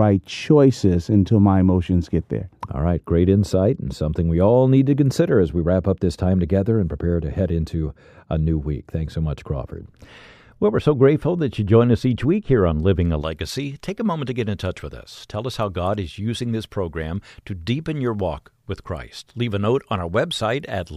right choices until my emotions get there. All right, great insight and something we all need to consider as we wrap up this time together and prepare to head into a new week. Thanks so much, Crawford. Well, we're so grateful that you join us each week here on Living a Legacy. Take a moment to get in touch with us. Tell us how God is using this program to deepen your walk with Christ. Leave a note on our website at